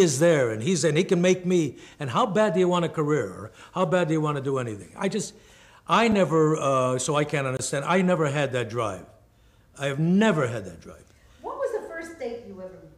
is there and he's and he can make me. And how bad do you want a career? How bad do you want to do anything? I just, I never, uh, so I can't understand, I never had that drive. I have never had that drive. What was the first date you ever